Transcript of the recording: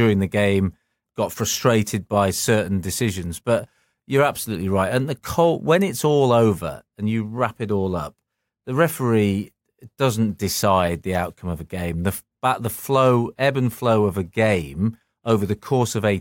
during the game, got frustrated by certain decisions. But you're absolutely right. And the cold, when it's all over and you wrap it all up, the referee doesn't decide the outcome of a game. The but the flow, ebb and flow of a game over the course of 80